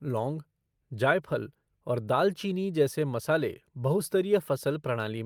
लौंग, जायफल और दालचीनी जैसे मसाले बहु स्तरीय फसल प्रणाली